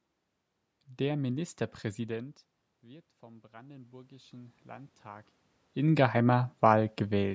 Der Ministerpräsident wird vom brandenburgischen Landtag in geheimer Wahl gewählt.